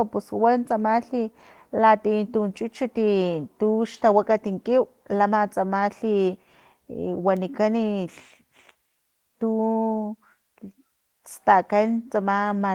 pus wan tsamalhi latiya tun chuchut i tuxtawakat kiw lama tsamalhi wanikan lhi tu stakan tsama